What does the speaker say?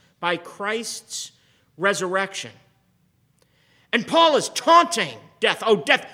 by Christ's resurrection. And Paul is taunting death. Oh, death,